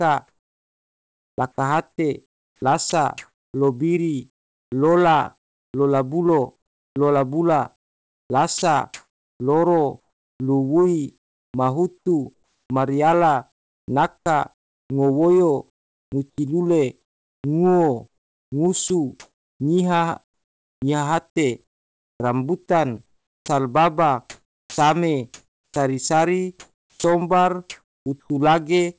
laka hate, lasa, lobiri, lola, lola bulo, lola bula, lasa, loro, luwui ma hutu, maliara, naka, ngowoyo, nguci lule, nguwo, ngusu, nyiha nyiha hate, rambutan, salbaba, sane, sari-sari, sombar, utu lage,